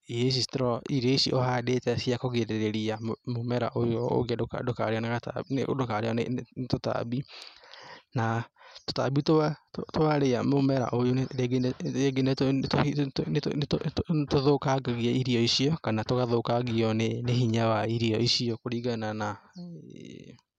irio ici ũhandĩte cia kũgirĩrĩria mũmera ũyũ ndũkarĩo nĩ gatambi, ndũkarĩo nĩ tũtambi na tũtambi twa twarĩa mũmera ũyũ rĩngĩ nĩ nĩtũthũkangagia irio icio kana tũgathũkangio nĩ irio icio kũringa na..